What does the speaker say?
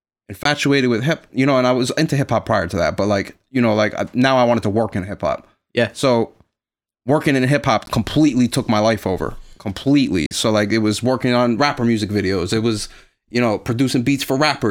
infatuated with hip, you know, and I was into hip hop prior to that, but like, you know, like now I wanted to work in hip hop. Yeah. So working in hip hop completely took my life over completely. So like it was working on rapper music videos. It was, you know, producing beats for rappers,